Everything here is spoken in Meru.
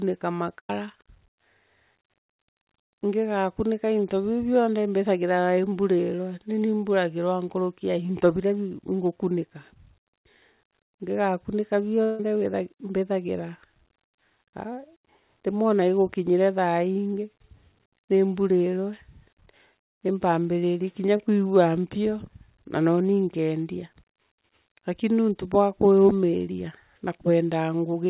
Gukunika makara, ngigakunika mto biu bionthe bithagirwa imburirwe imburagirwa nkuruki ya into birea ngukurikia. Ngigakunika bionthe mbithagira rimwe inya igukinyire thaa iingi, ni mbunirwe, na mpaambiririe kinya kwigwa mpio, na noni nkeendia, lakiru niuntu bwa kuumiria na kwenda ngugi